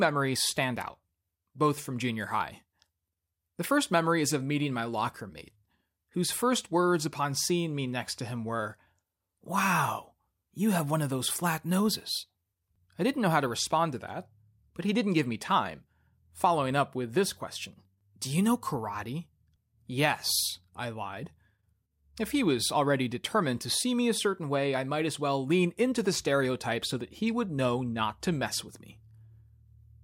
memories stand out, both from junior high. The first memory is of meeting my locker mate, whose first words upon seeing me next to him were, Wow, you have one of those flat noses. I didn't know how to respond to that, but he didn't give me time, following up with this question Do you know karate? Yes, I lied. If he was already determined to see me a certain way, I might as well lean into the stereotype so that he would know not to mess with me.